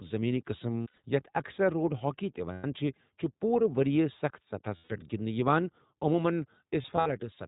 زٔمیٖنی قسم، یَتھ اَکثر روڈ ہاکی تہِ ونان چھِ، چھُ پوٗرٕ ؤرۍ یہِ سخٕت سطحَس پٮ۪ٹھ گِنٛدِنہٕ یِوان، عموٗمَن اسفالٹہٕ